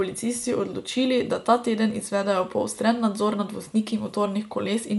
policisti odločili, da ta teden izvedejo poostren nadzor nad vozniki motornih koles